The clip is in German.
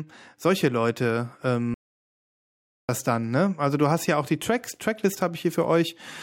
solche Leute ähm, das dann. Ne? Also du hast ja auch die Tracks, Tracklist habe ich hier für euch.